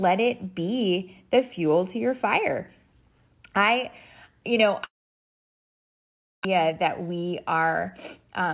let it be the fuel to your fire i you know idea that we are um,